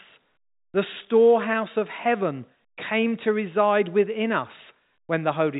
The storehouse of heaven came to reside within us when the Holy